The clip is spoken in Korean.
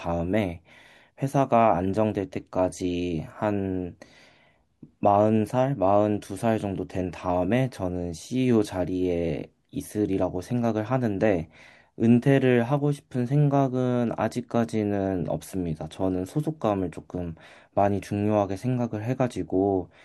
다음에 회사가 안정될 때까지 한 마흔 살 마흔 두 살 정도 된 다음에 저는 CEO 자리에 있으리라고 생각을 하는데, 은퇴를 하고 싶은 생각은 아직까지는 없습니다. 저는 소속감을 조금 많이 중요하게 생각을 해가지고,